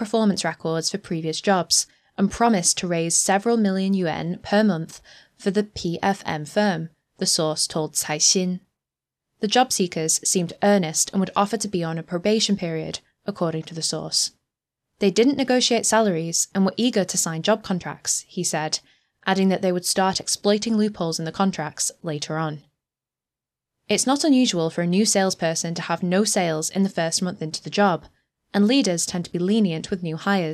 performance records for previous jobs and promise to raise several million yuan per month for the PFM firm, the source told Xin. The job seekers seemed earnest and would offer to be on a probation period, according to the source. They didn't negotiate salaries and were eager to sign job contracts, he said, adding that they would start exploiting loopholes in the contracts later on. It's not unusual for a new salesperson to have no sales in the first month into the job, and leaders tend to be lenient with new hires,